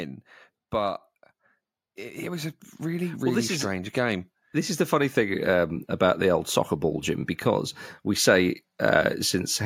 win, but it, it was a really really well, strange is, game. This is the funny thing um, about the old soccer ball, Jim, because we say uh, since